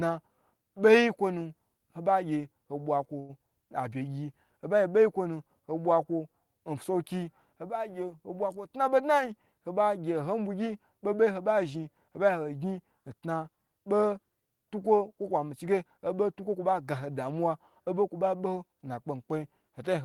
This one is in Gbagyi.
dna be yi nkwo nu ho ba gye hoi bwa kwo abye gyi, ho ba gye be yi kwo ho bwa kwo n sowokiyi, ho bagye ho bwa n tna bo dna yi, ho ba gye n hoi bwigyi boho boho yi ho ba zhin ho ba gye ho zhi ntna bo tukwo kwo kwa ha mi chi ge obo tukwo kwo ba ga ho damuwa kwo obo kwo ba be ho nna akpe mikpeyi ho ta gyi